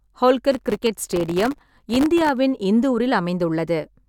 Holkar cricket stadium இந்தியாவின் இந்தூரில் அமைந்துள்ளது.